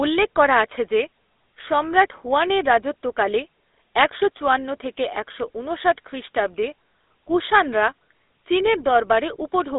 উল্লেখ করা আছে যে, সম্রাট হুয়ানের রাজত্বকালে একশো চুয়ান্ন থেকে একশো উনষাট খ্রিষ্টাব্দে কুষাণরা চীনের দরবারে উপঢৌকন